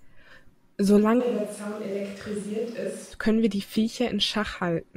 Solange der Zaun elektrisiert ist, können wir die Viecher in Schach halten.